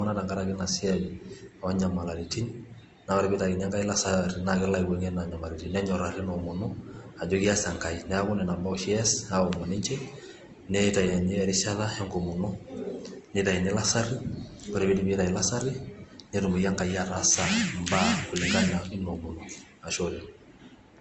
tenkaraki ina siai onyamalaritin ore ake peeitakini Enkai ilasari naa kelo aiwuang'ie nena nyamalaritin nenyorari ina omono ajo keas Enkai neeku nena baa oshi eas aaaomon ninche neitayuni erishata enkomono neitauni ilasari ore peidipi aaitayu ilasari netumoki enkai ataasa imbaa kulinkana ina omono ashe oleng.